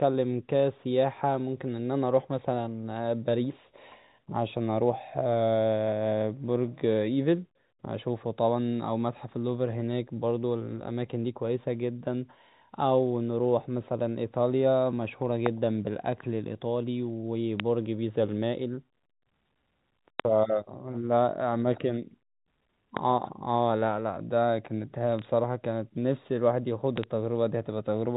هنتكلم كسياحة ممكن ان انا اروح مثلا آه، باريس عشان اروح آه، برج ايفل اشوفه طبعا او متحف اللوفر هناك برضو الاماكن دي كويسة جدا او نروح مثلا ايطاليا مشهورة جدا بالاكل الايطالي وبرج بيزا المائل لا اماكن اه اه لا لا ده كانت هي بصراحة كانت نفسي الواحد يخوض التجربة دي هتبقى تجربة